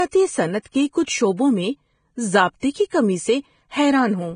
صنعت کے کچھ شعبوں میں ضابطے کی کمی سے حیران ہوں۔